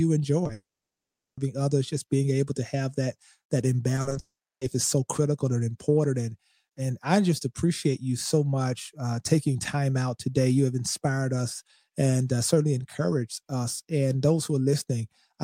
you enjoy serving others, just being able to have that that imbalance life is so critical and important. And and I just appreciate you so much uh, taking time out today. You have inspired us and uh, certainly encouraged us and those who are listening